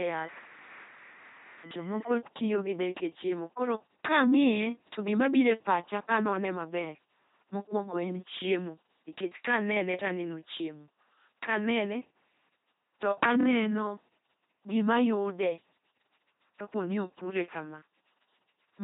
yath, jo moko tiyo gi dek e chiemo. Koro ka ng'iye gi ma obiro e pacha ka anone ma ber, mokuongo en chiemo nikech ka anene to aneno chiemo, ka anene to aneno gi ma yude ka po ni opure ka ma.